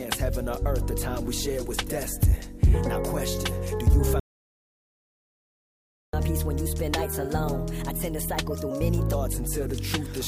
heaven or earth, the time we shared was destined. Now question, do you when you spend nights alone. I tend to cycle through many thoughts until the truth is